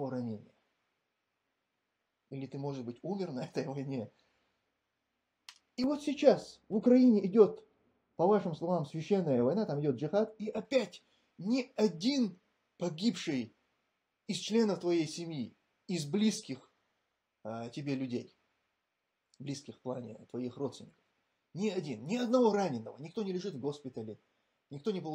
ранения. Или ты, может быть, умер на этой войне. И вот сейчас в Украине идет, по вашим словам, священная война, там идет джихад, и опять ни один погибший из членов твоей семьи, из близких э, тебе людей, близких в плане твоих родственников. Ни один, ни одного раненого. Никто не лежит в госпитале. Никто не